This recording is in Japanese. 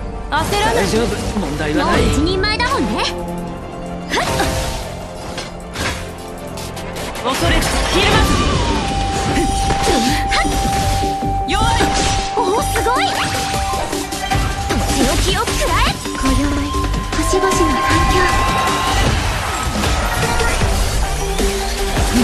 焦らない大丈夫問題はない一人前だもんね恐れまいおおすごいを気をくらえ今宵星々の